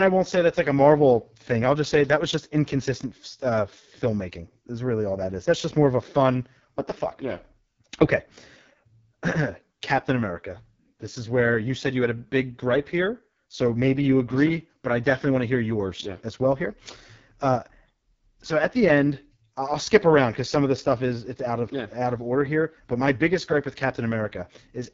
I won't say that's like a Marvel thing. I'll just say that was just inconsistent uh, filmmaking. Is really all that is. That's just more of a fun. What the fuck? Yeah. Okay. Captain America. This is where you said you had a big gripe here. So maybe you agree, but I definitely want to hear yours yeah. as well here. Uh, so at the end, I'll skip around because some of this stuff is it's out of yeah. out of order here. But my biggest gripe with Captain America is